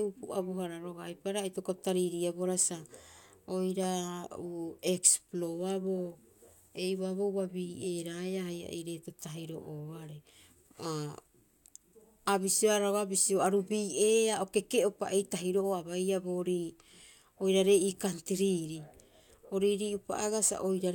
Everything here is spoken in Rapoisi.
pu'abohara roga'a, eipaareha ia itokopapita riiriia bohara sa oira euu explo aboo heuabo uaa boo ua bii'eeraeaa haia ei reeto tahiro'ooarei. A bisio ea roga'a bisio aru bieea o keke'upa eitahiro'oo a baiia boorii oiraarei ii kantriri. O riri'upa aga sa oirare